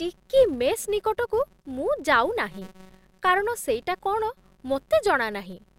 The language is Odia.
ଷ୍ଟିକି ମେସ୍ ନିକଟକୁ ମୁଁ ଯାଉନାହିଁ, କାରଣ ସେଇଟା କ'ଣ ମୋତେ ଜଣାନାହିଁ।